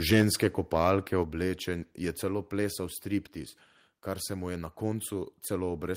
ženske kopalke oblečen je celo plesal striptiz, kar se mu je na koncu celo